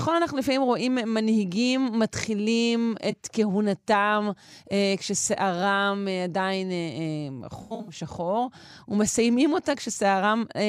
אנחנו לפעמים רואים מנהיגים מתחילים את כהונתם אה, כששערם אה, עדיין אה, אה, חום או שחור, ומסיימים אותה כששערם